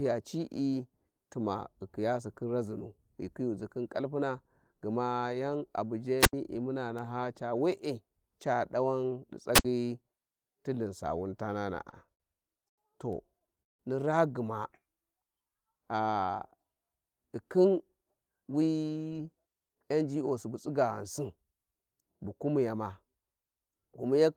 khiya ci`i tuma ghi khiyalthu khin razinu ghi ghiyuzi khin kalpuna gma yan a bujayani'i, muna naha ca we`e ca dauwan di tsagyi ti thin sawun tananás. To ni raa gma ghi khin wi NGO subu tsiga ghansin bu kumiyama kumiyakhai